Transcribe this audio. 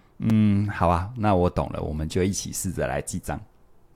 嗯，好啊，那我懂了，我们就一起试着来记账。